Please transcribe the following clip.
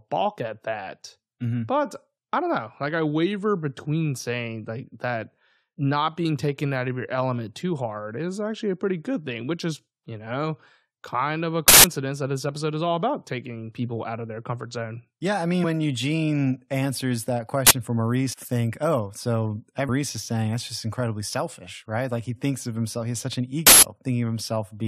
balk at that. Mm-hmm. But I don't know. Like I waver between saying like that not being taken out of your element too hard is actually a pretty good thing, which is, you know, kind of a coincidence that this episode is all about taking people out of their comfort zone. Yeah, I mean, when Eugene answers that question for Maurice, think, oh, so everything Maurice is saying, that's just incredibly selfish, right? Like he thinks of himself, he has such an ego, thinking of himself